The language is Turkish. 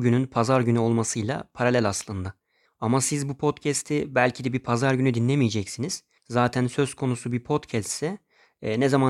bugünün pazar günü olmasıyla paralel aslında. Ama siz bu podcast'i belki de bir pazar günü dinlemeyeceksiniz. Zaten söz konusu bir podcast ise e, ne zaman